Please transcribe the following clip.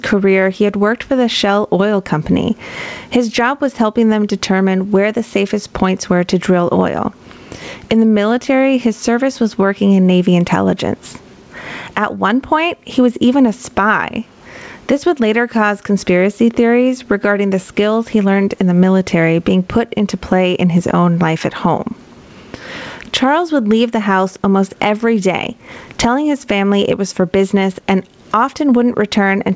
career, he had worked for the Shell Oil Company. His job was helping them determine where the safest points were to drill oil. In the military, his service was working in Navy intelligence. At one point, he was even a spy. This would later cause conspiracy theories regarding the skills he learned in the military being put into play in his own life at home. Charles would leave the house almost every day, telling his family it was for business and often wouldn't return